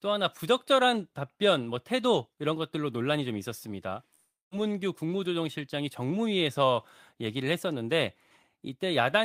또 하나 부적절한 답변, 뭐 태도 이런 것들로 논란이 좀 있었습니다. 박문규 국무조정실장이 정무위에서 얘기를 했었는데 이때